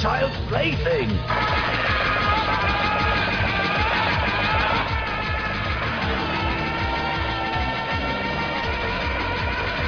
child's plaything?